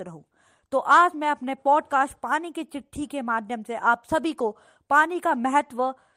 हूँ तो आज मैं अपने पॉडकास्ट पानी की चिट्ठी के माध्यम से आप सभी को पानी का महत्व